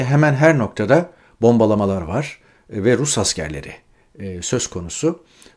hemen her noktada bombalamalar var e, ve Rus askerleri e, söz konusu.